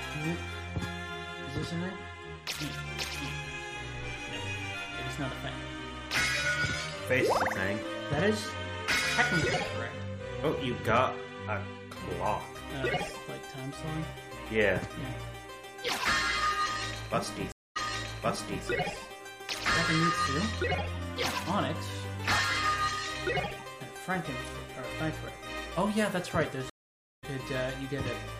Is this in there? No, it's not a thing. Face is a thing. That is technically correct. Oh, you got a clock. Uh, like time slowing? Yeah. yeah. That's That can meet you. Onyx. And Franken. Or Oh yeah, that's right. There's could uh, you get it